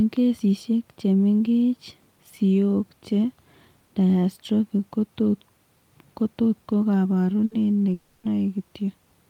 kesisiek chemeng'ek siook che diastrophic kotot ko kaborunet nekinoe kityok